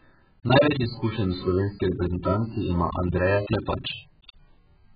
Največ izkušenj v slovenski reprezentanci ima Andreja Klepač.